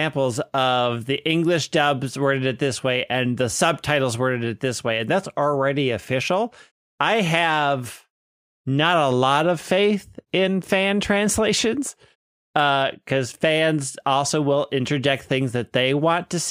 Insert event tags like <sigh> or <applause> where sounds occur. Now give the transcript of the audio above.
examples of the English dubs worded it this way and the subtitles worded it this way, and that's already official. I have not a lot of faith in fan <laughs> translations because uh, fans also will interject things that they want to